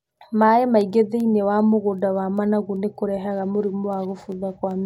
Maaĩ maingĩ thĩiniĩ wa mũgũnda wa managu nĩ kũrehaga mũrimũ wa gũbutha kwa